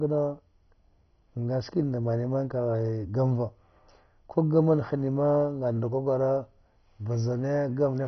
vakna nga skina da mani man kaghe gam va ku gaman hni maa ngana da kwa kwara bzane gamne